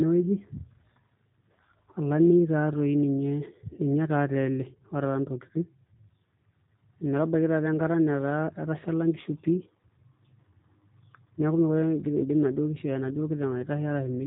tenewueji olameyu taatoi ninye taatoi ele otara ntokitin ometabaiki taatoi enkata nataa etashala nkishu pii arashu